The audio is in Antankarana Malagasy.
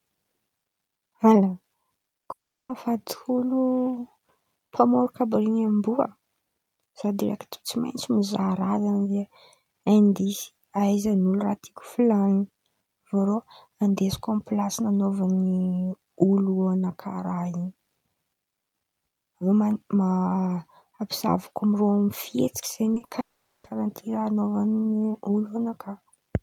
Halà! avadikolo mpamôrika àby ren̈y amboa za direkity tsy maintsy mizaha raha zen̈y indisy ahaizan'olo raha tiako volan̈iny avy eo irô andesiko amy plasy nanaovan̈any olo anakà raha io, avy eo ampizahavoko amireo amy fietsiky zen̈y karàha ty nanaovan̈any olo anaka.